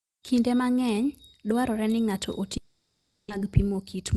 Kinde mang'eny, dwarore ni ng'ato oti mag pimo kit